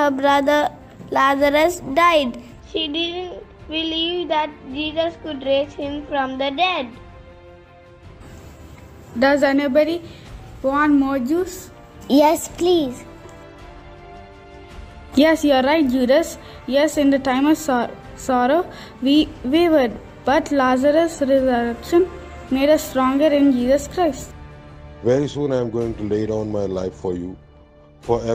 brother Lazarus died. She didn't believe that Jesus could raise him from the dead. Does anybody want more juice? Yes, please. Yes, you are right, Judas. Yes, in the time of sor- sorrow, we wavered, but Lazarus' resurrection made us stronger in Jesus Christ. Very soon I am going to lay down my life for you for